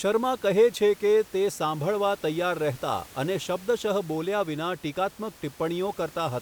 શર્મા કહે છે કે, તે સાંભળવા તૈયાર રહેતા અને શબ્દશઃ બોલ્યા વિના ટીકાત્મક ટિપ્પણીઓ કરતા